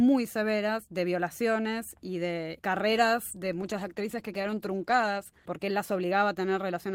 muy severas de violaciones y de carreras de muchas actrices que quedaron truncadas porque él las obligaba a tener relaciones